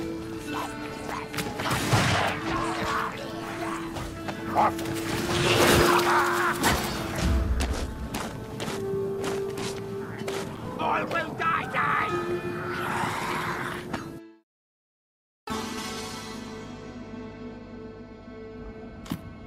I will die!